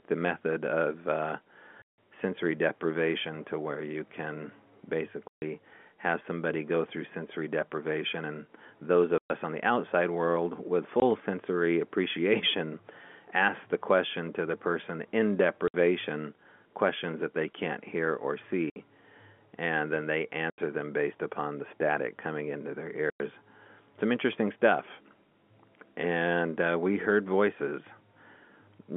the method of uh, sensory deprivation to where you can basically have somebody go through sensory deprivation. And those of us on the outside world with full sensory appreciation ask the question to the person in deprivation questions that they can't hear or see. And then they answer them based upon the static coming into their ears. Some interesting stuff and uh, we heard voices.